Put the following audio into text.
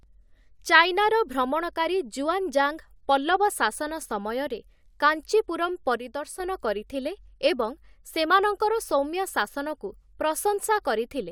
ଚାଇନାର ଭ୍ରମଣକାରୀ 'ଜୁଆଞ୍ଜାଙ୍ଗ' ପଲ୍ଲବ ଶାସନ ସମୟରେ କାଞ୍ଚିପୁରମ୍‌ ପରିଦର୍ଶନ କରିଥିଲେ ଏବଂ ସେମାନଙ୍କର ସୌମ୍ୟ ଶାସନକୁ ପ୍ରଶଂସା କରିଥିଲେ